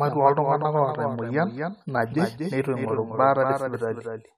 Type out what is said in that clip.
ematua ooltung'anak oota emueyian naje neitu eng'oru baata tesipitali